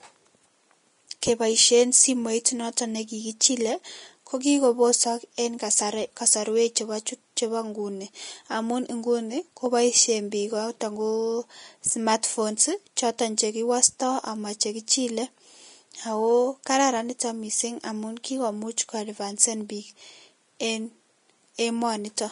kepoishen simoit noto nekikichilei kokiko posok eng kasarwek chebo nguni amun nguni kopoishen biik notok ko smart phones choton chekiwastoi ako che makichilei, ko kararan nitok mising amun kikomuch ko advansan biik eng emonitok.